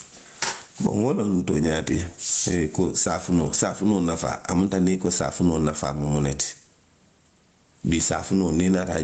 wo loŋ tooňaa ti, ee, ko saafinoo. saafinoo nafaa, a munta niŋ i ko saafinoo nafaa, mu muŋ ne ti? Bii saafinoo niŋ i naata a